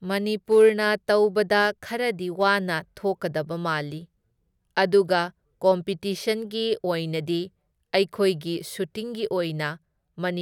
ꯃꯅꯤꯄꯨꯔꯅ ꯇꯧꯕꯗ ꯈꯔꯗꯤ ꯋꯥꯅ ꯊꯣꯛꯀꯗꯕ ꯃꯥꯜꯂꯤ, ꯑꯗꯨꯒ ꯀꯣꯝꯄꯤꯇꯤꯁꯟꯒꯤ ꯑꯣꯏꯅꯗꯤ ꯑꯩꯈꯣꯏꯒꯤ ꯁꯨꯇꯤꯡꯒꯤ ꯑꯣꯏꯅ